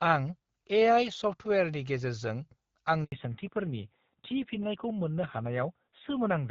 आं ए.आइ. सफ्टवेयारनि गेजेरजों आंनि सोंथिफोरनि थि फिननायखौ मोन्नो हानायाव सोमोनांदोंमोन!